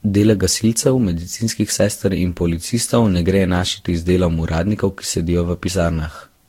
Dela gasilcev, medicinskih sester in policistov ne gre enačiti z delom uradnikov, ki sedijo v pisarnah.